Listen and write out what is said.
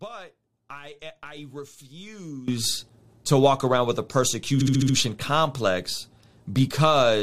but I I refuse to walk around with a persecution complex because